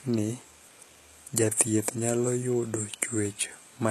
ni, jathieth nyalo yudo chuech